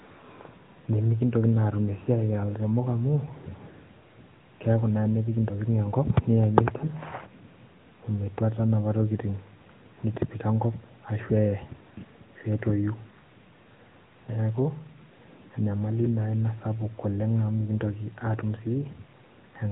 nemikintoki naa atum esiai kira ilairemok amu keeku naa enepiki intokiting enkop niyanyu enchan ometuata inapa tokiting nitipika enkop ashu eh ashu etoyu neeku enyamali naa ina sapuk oleng amu mikintoki atum sii